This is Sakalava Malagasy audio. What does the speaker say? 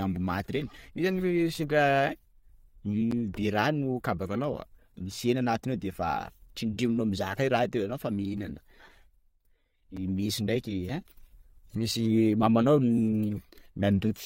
omby maty reny, io zany fa hoe sioka an! _x000D_ Be rano kabaka anao misy hena anatiny ao defa trindriminao amin' zaka io raha io, de anao fa mihinana; meso ndreka ein, misy mamanao nandoky